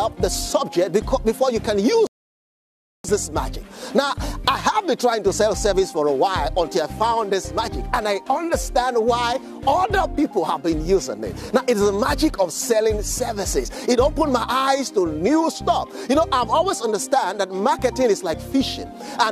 the subject before you can use this magic. Now, I have been trying to sell service for a while until I found this magic, and I understand why other other people have been using it. Now, it is the magic of selling services. It opened my eyes to new stuff. You know, I've always understand that marketing is like fishing. And